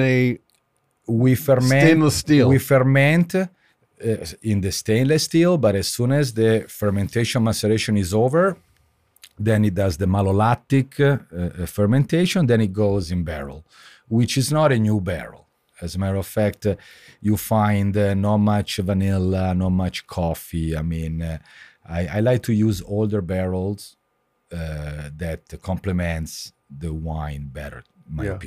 a we ferment stainless steel. We ferment uh, in the stainless steel, but as soon as the fermentation maceration is over, then it does the malolactic uh, uh fermentation. Then it goes in barrel, which is not a new barrel. As a matter of fact, uh, you find uh, not much vanilla, not much coffee. I mean, uh, I, I, like to use older barrels that complements the wine better, in my yeah. opinion.